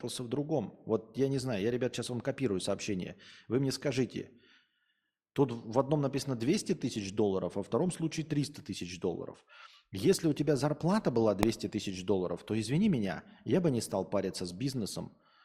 в другом? Вот я не знаю, я, ребят, сейчас вам копирую сообщение. Вы мне скажите, тут в одном написано 200 тысяч долларов, а во втором случае 300 тысяч долларов. Если у тебя зарплата была 200 тысяч долларов, то извини меня, я бы не стал париться с бизнесом,